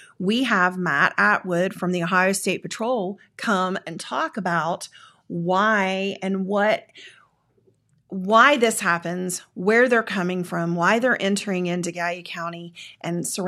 we have Matt Atwood from the Ohio State Patrol come and talk about why and what why this happens, where they're coming from, why they're entering into Gallia County and